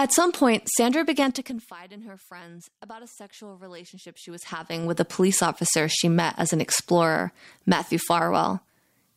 At some point, Sandra began to confide in her friends about a sexual relationship she was having with a police officer she met as an explorer, Matthew Farwell.